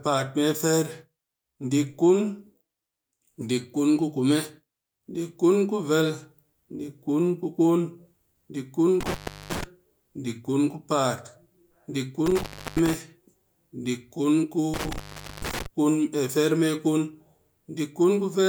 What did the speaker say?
paat mee feer, dik kun, dik kun ku kume, dik kun ku vel, dik kun ku kun, dik kun dik kun ku paat, dik kun dik kun ku ku, feer mee kun. dik kun ku feer